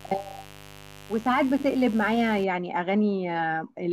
وساعات بتقلب معايا يعني أغاني آه،